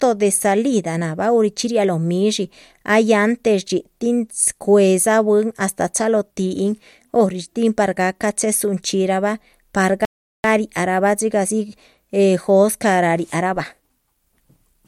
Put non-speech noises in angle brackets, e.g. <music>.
de salida nahba horichxí. riáha lóho midshí ay antes dxí tin cuédza bwín astáh chalóho tihin hor <unintelligible> par gahcan chéhe dzunchxí raabah par gariáh rabah dxigah dzi eh jóscah. rariahraabah.